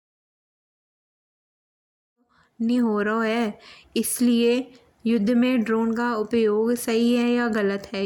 नागरिकों पर तो नी हो राओ है। एसलिए युद्ध में ड्रोन का उपयोग सही है या गलत है